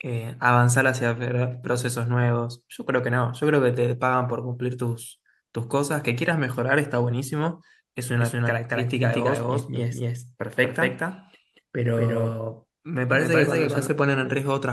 eh, avanzar hacia ver- procesos nuevos. Yo creo que no, yo creo que te pagan por cumplir tus, tus cosas, que quieras mejorar está buenísimo, es una característica de vos y es, y es perfecta, pero me parece que cuando ya se ponen en riesgo otras